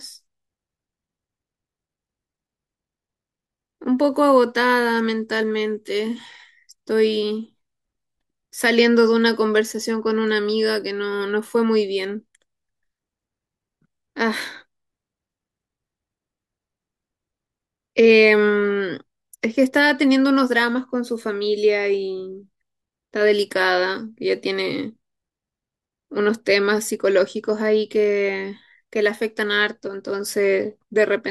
Un poco agotada mentalmente. Estoy saliendo de una conversación con una amiga que no, no fue muy bien. Ah, em, es que está teniendo unos dramas con su familia y está delicada. Ya tiene unos temas psicológicos ahí que, que le afectan harto, entonces de repente